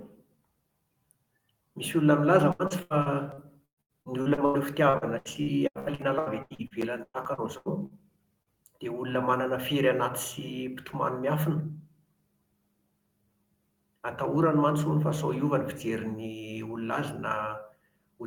Misy olona milaza mantsy fa ny olona maneho fitiavana sy hafaliana lava ety ivelany tahaka anao izao, dia olona manana fery anaty sy mpitomany miafina. Atahorany mantsy hono fa sao hiova ny fijerin'ny olona azy na ho